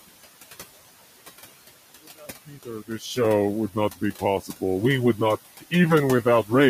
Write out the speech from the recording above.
Yes, uh, Peter. Without Peter, this show would not be possible. We would not, even without